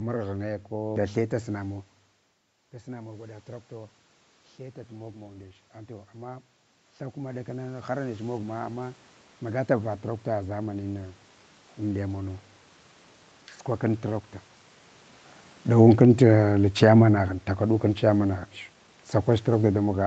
kamar gl gyinge ko da the tasnamun sasinamawat gwada trakutua, the tat mogmawa ndech ama thakuma ɗakana har nch mogma, ama thakuma ɗakana har nech mogma, ama magatab va trakuta zamanin nau amdiyumawanau, sakwa kum trakuta dawunku tchurmanagh takaɗu kun chairman nagh. Sakwach trakuta damaga